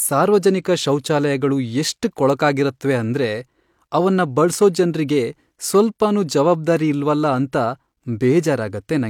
ಸಾರ್ವಜನಿಕ ಶೌಚಾಲಯಗಳು ಎಷ್ಟ್ ಕೊಳಕಾಗಿರತ್ವೆ ಅಂದ್ರೆ ಅವನ್ನ ಬಳ್ಸೋ ಜನ್ರಿಗೆ ಸ್ವಲ್ಪನೂ ಜವಾಬ್ದಾರಿ ಇಲ್ವಲ ಅಂತ ಬೇಜಾರಾಗತ್ತೆ